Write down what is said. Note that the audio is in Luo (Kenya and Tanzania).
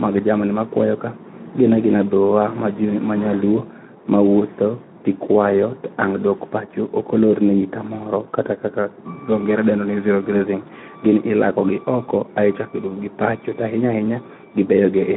mag jamni makwayoka ginagina dhowa ma ji manyaluo mawuotho tikwayo to ang'duok pacho okolornegi kaoro kata kaka jongere dendoni zero grazing. Gin ilagogi oko ae ichako iduokogi pacho to ainyaainya gibeyoga e